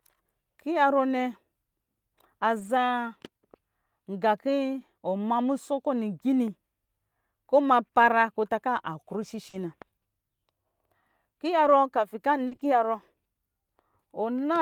kiyarɔ nɛ aza nga kɔ ɔma musɔ kɔ lingini kɔ ɔma para kɔ ɔtakɔ ankrɔ ishishe na, kiyarɔ kafi kɔ anɔ kiyarɔ, wɔnalaso